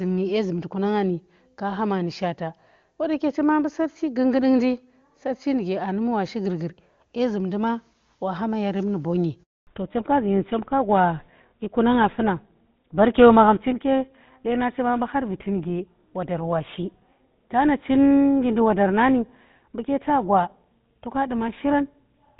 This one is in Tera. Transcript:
zummi dye zumndi ku na nga nika ha ma nu shata rem chema mbu sarchi gunggudung ndi sarchi nuge aa num wa shi gurgur dye zumndi ma wa hama yerem nu bonye to chemka zu nyem za chemka gwa dyiku na nga funa barke bu magham chinke lendan chama mbu har viti nuge wodar wa shi tana chin gindi wodar nani mbu ke ta gwa toka duma shi ran